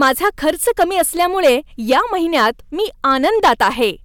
माझा खर्च कमी असल्यामुळे या महिन्यात मी आनंदात आहे.